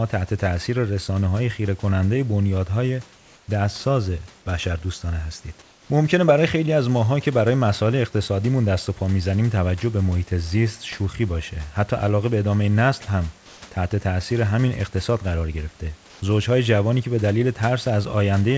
تحت تاثیر رسانه های خیره کننده های دستساز بشر دوستانه هستید ممکنه برای خیلی از ماها که برای مسائل اقتصادیمون دست و پا میزنیم توجه به محیط زیست شوخی باشه حتی علاقه به ادامه نسل هم تحت تاثیر همین اقتصاد قرار گرفته زوجهای جوانی که به دلیل ترس از آینده